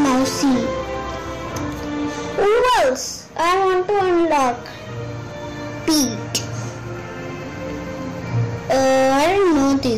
Mousey. Who else? I want to unlock Pete. Uh, I don't know these